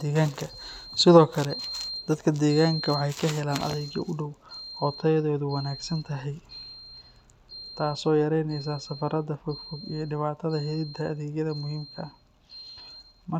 deegaanka. Sidoo kale, dadka waxay ka helaan adeegyo u dhow oo tayadoodu wanaagsan tahay, taas oo yareyneysa safarrada fogfog iyo dhibaatooyinka helidda adeegyada muhiimka ah.